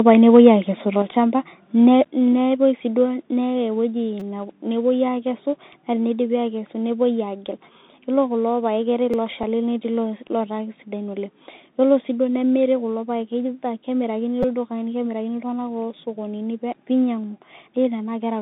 paek nepuoi akesu tolchamba nepuoi siduo neyai ewueji nepuoi akesu naa teneidipi nepuoi agel ore kulo paek naa ketii loshal netii lotaa kesidain oleng yiolo sii kemiri kulo paek nemirakini ltunganak loo ldukai oloo skonini pee inyangu tenaa keta